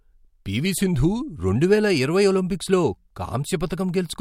PV Sindhu రెండువేల ఇరవై ఒలింపిక్స్లో కాంస్య పతకం